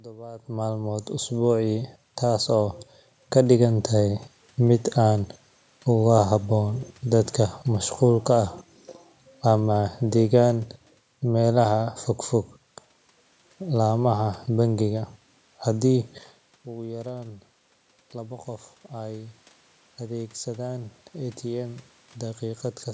toddobo maalmood usbuucii, taas oo ka dhigtay mid aad ugu habboon dadka mashquulka ah ama degan meelaha ka fog laamaha bangiga. Haddii ugu yaraan labo qof ay adeegsanayaan ATM daqiiqad